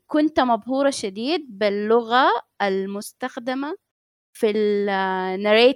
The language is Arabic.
كنت مبهورة شديد باللغة المستخدمة في الناريتنج